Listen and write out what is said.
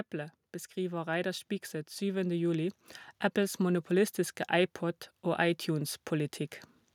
eple» beskriver Reidar Spigseth 7. juli Apples monopolistiske iPod- og iTunes-politikk.